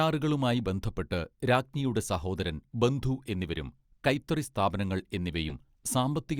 കരാറുകളുമായി ബന്ധപ്പെട്ട് രാജ്ഞിയുടെ സഹോദരൻ ബന്ധു എന്നിവരും കൈത്തറി സ്ഥാപനങ്ങൾ എന്നിവയും സാമ്പത്തിക